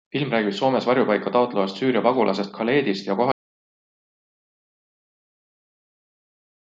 Film räägib Soomes varjupaika taotlevast Süüria pagulasest Khaledist ja ristuvad.